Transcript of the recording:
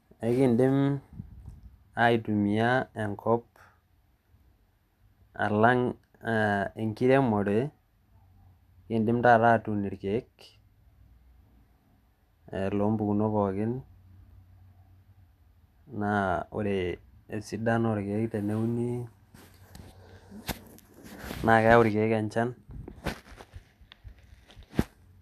Kindim aitumia enkop alang enkiremore kindim taata atun rkiek loo mpukunot pookin naa ore esidano oo rkiek teneuni naa keyau rkiek enchan